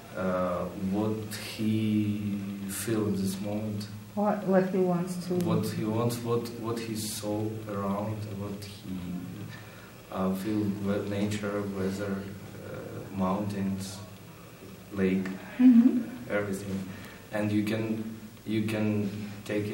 uh, what he feels this moment. What what he wants to. What he wants, what what he saw around, what he uh, feel nature, weather, uh, mountains, lake, mm -hmm. everything, and you can you can take